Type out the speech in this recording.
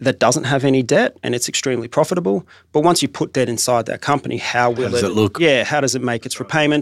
that doesn't have any debt and it's extremely profitable. But once you put debt inside that company, how will how it, it, look? Yeah, how does it make its repayments